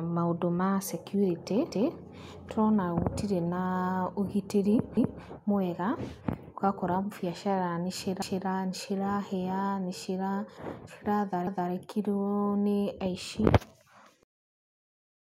maũndũ ma security, tũrona gũtirĩ na ũgitĩri mwega, ũgakora biacara nĩcirahĩa, nĩciratharĩkĩrwo nĩ aici